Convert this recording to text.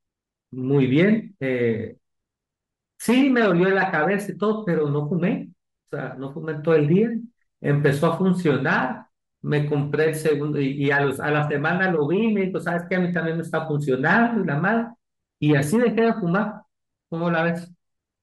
muy bien. Eh, sí, me dolió la cabeza y todo, pero no fumé. O sea, no fumé todo el día. Empezó a funcionar. Me compré el segundo y, y a, los, a la semana lo vi y me dijo, ¿sabes qué? A mí también me está funcionando y la madre. Y así dejé de fumar. ¿Cómo la ves?